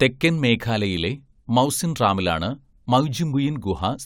തെക്കൻ മേഘാലയയിലെ മൗസിൻറാമിലാണ് മൗജിമ്പുയിൻ ഗുഹ